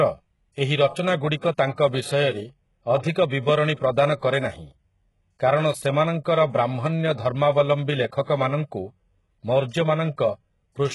ଏହି ରଚନାଗୁଡ଼ିକ ତାଙ୍କ ବିଷୟରେ ଅଧିକ ବିବରଣୀ ପ୍ରଦାନ କରେନାହିଁ, କାରଣ ସେମାନଙ୍କର ବ୍ରାହ୍ମଣ୍ୟ ଧର୍ମାବଲମ୍ବୀ ଲେଖକମାନଙ୍କୁ ମୌର୍ଯ୍ୟମାନଙ୍କ